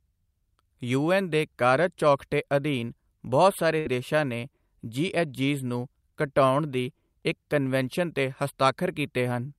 UN. ਦੇ ਕਾਰਜ ਚੌਖਟੇ ਅਧੀਨ ਬਹੁਤ ਸਾਰੇ ਦੇਸ਼ਾਂ ਨੇ ਜੀ.ਐਚ.ਜੀਜ਼ ਨੂੰ ਘਟਾਉਣ ਦੀ ਇਕ ਕਨਵੈਨਸ਼ਨ ਤੇ ਹਸਤਾਖਰ ਕੀਤੇ ਹਨ।